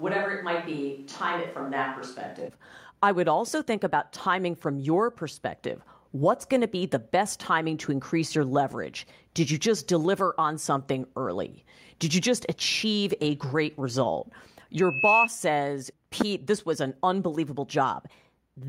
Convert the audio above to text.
whatever it might be, time it from that perspective. I would also think about timing from your perspective what's going to be the best timing to increase your leverage? Did you just deliver on something early? Did you just achieve a great result? Your boss says, Pete, this was an unbelievable job.